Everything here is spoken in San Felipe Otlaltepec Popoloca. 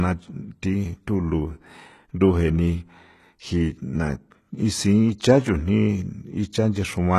thi thulo nduje ni jina nisin icha chujni icha nche xruan